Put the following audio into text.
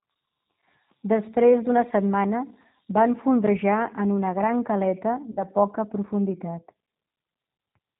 Després d'una setmana, van fondejar en una gran caleta de poca profunditat.